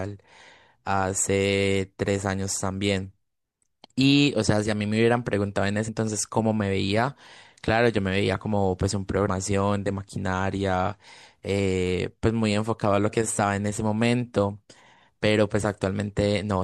hace tres años también. Y, o sea, si a mí me hubieran preguntado en ese entonces cómo me veía, claro, yo me veía como pues un programación de maquinaria, eh, pues muy enfocado a lo que estaba en ese momento. Pero pues actualmente no,